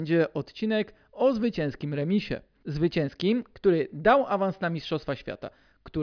będzie odcinek o zwycięskim remisie. Zwycięskim, który dał awans na Mistrzostwa Świata,